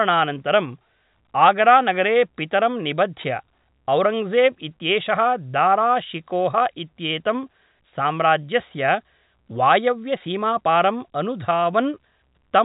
मारणानन्तरम् आगरानगरे पितरं निबध्य, औरङ्गजेब् इत्येषः दारा शिकोह इत्येतं साम्राज्यस्य वायव्यसीमापारम् अनुधावन्